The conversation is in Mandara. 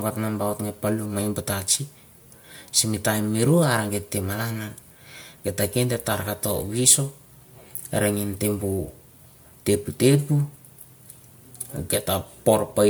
nambaut nge palo mi bet touch simi taim mira a gite malana gite kin gite ro whis o ere min tubu teputepu gite por pu